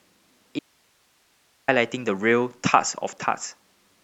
it highlighting the real turds of turds